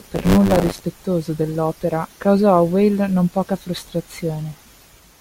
per nulla rispettoso dell'opera, causò a Weil non poca frustrazione.